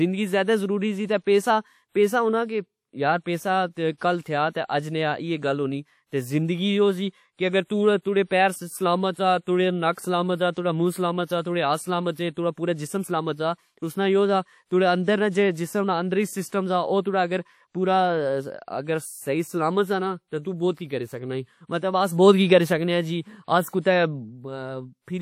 زندگی زئدہ ضروری سی تہ پیسا ،پیسا ہونا کہ یار پیسا کل تھیا تہ اج نئی ٍاییہ گل ہونی تہ زندگی او سی کہ توڑے پیر سلامت سا توڑے نک سلامت سا ،توڑے مو سلامت سا ،توڑے ہتح سلامت سے، توڑا پورا جسم سلامت سا اسنا یو سا توڑا اندا نا جیڑا سسٹم سا او تڑا اگر پورا صحی سلامت سا نا ،تہ بوت کج کری سکنا اے مطلب آس بوت کج کری سکنے آ جی آس کتھہ پھری